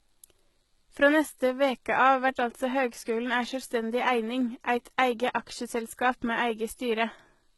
Frå neste veke av vert altså høgskulen ei sjølvstendig eining, eit eige aksjeselskap med eige styre.